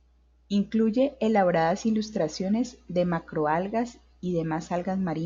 Incluye elaboradas ilustraciones de macroalgas y demás algas marinas